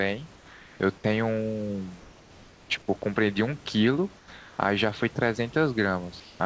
também. Eu tenho um, tipo, eu comprei de um quilo, aí já foi 300 gramas. Aí